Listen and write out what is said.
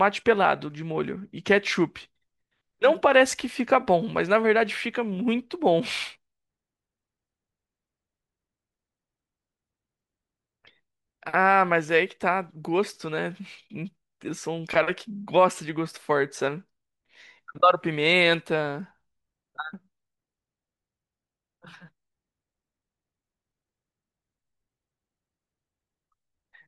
tomate pelado de molho e ketchup. Não parece que fica bom, mas na verdade fica muito bom. Ah, mas é aí que tá, gosto, né? Eu sou um cara que gosta de gosto forte, sabe? Adoro pimenta.